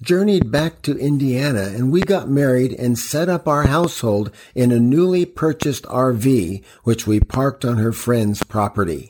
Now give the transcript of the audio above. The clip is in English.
journeyed back to Indiana, and we got married and set up our household in a newly purchased RV, which we parked on her friend's property.